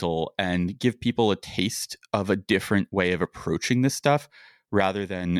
and give people a taste of a different way of approaching this stuff rather than